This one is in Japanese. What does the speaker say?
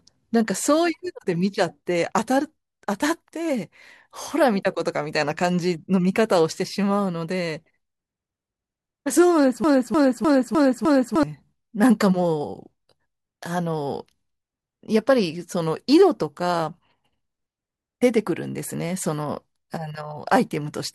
なんかそういうので見ちゃって、当たる、当たって、ほら見たことかみたいな感じの見方をしてしまうので、そうです。ね。なんかもう、あの、やっぱりその色とか出てくるんですね。その、あの、アイテムとし